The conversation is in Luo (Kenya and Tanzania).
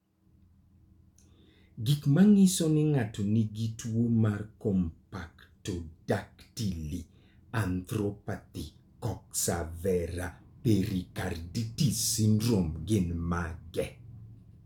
Gik manyiso ni ng'ato nigi tuwo mar Camptodactyly arthropathy coxa vara pericarditis syndrome gin mage?